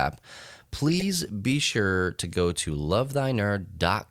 app, please be sure to go to lovethynerd.com